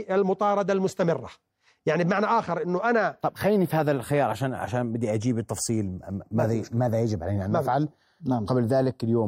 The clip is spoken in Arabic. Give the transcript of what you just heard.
بالمطارده المستمره. يعني بمعنى اخر انه انا طب خليني في هذا الخيار عشان عشان بدي اجيب التفصيل ماذا ماذا يجب علينا ان نفعل؟ نعم. قبل ذلك اليوم